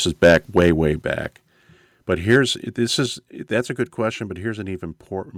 is back way, way back. But here's this is that's a good question, but here's an even por-